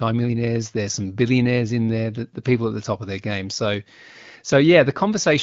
multi-millionaires, there's some billionaires in there, the, the people at the top of their game. So, so yeah, the conversation